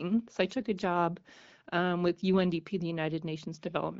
So I took a job um, with UNDP, the United Nations Development